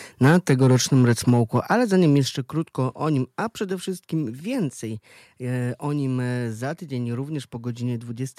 na tegorocznym Red Smoke'u, ale zanim jeszcze krótko o nim, a przede wszystkim więcej o nim za tydzień również po godzinie 21